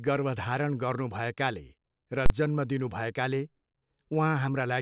गर्भधारण गर्नु भएकाले र जन्म दिनु भएकाले उहाँ हाम्रा